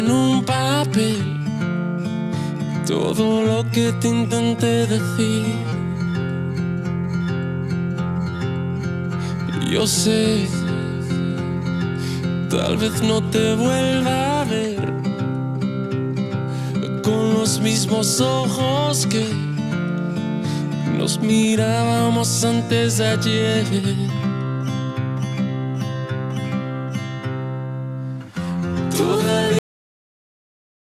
en un papel, todo lo que te intenté decir. Yo sé, tal vez no te vuelva a ver con los mismos ojos que nos mirábamos antes de ayer. Todavía